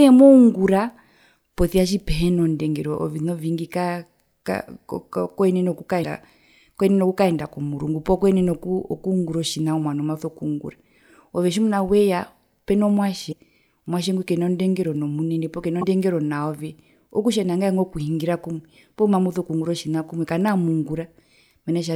mehee moungura posia tjipehina ndengero ovina ovingi kaa ka ka koenene okukaenda koenene okukaenda komurungu poo koenene oku okungura otjina owamo mbumoso kungura ove tjimuna weya peno mwatje omwatje ngwi keno ndengero nomunene poo ndengero naove okutja nangae kanaa mungura mena kutja